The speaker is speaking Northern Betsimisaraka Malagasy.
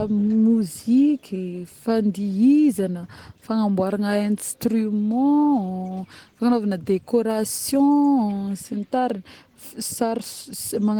moziky fandihizagna fangamboaragna instrument fagnaovana décoration sy ny tarigny